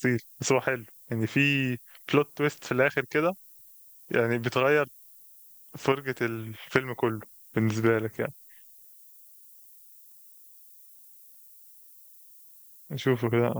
بس هو حلو يعني في بلوت تويست في الآخر كده يعني بتغير فرجة الفيلم كله بالنسبة لك يعني نشوفه كده